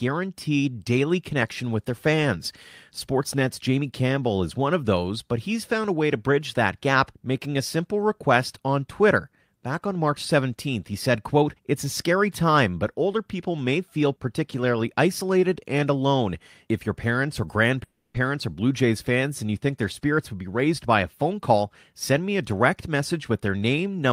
guaranteed daily connection with their fans. Sportsnet's Jamie Campbell is one of those, but he's found a way to bridge that gap, making a simple request on Twitter. Back on March 17th, he said, quote, It's a scary time, but older people may feel particularly isolated and alone. If your parents or grandparents are Blue Jays fans and you think their spirits would be raised by a phone call, send me a direct message with their name,